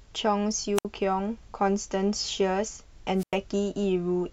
Cheong Siew Keong Constance Sheares and Jackie Yi Ru